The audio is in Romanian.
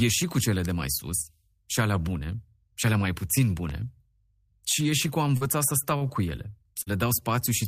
și cu cele de mai sus, și alea bune, și alea mai puțin bune, și e și cu a învăța să stau cu ele, să le dau spațiu și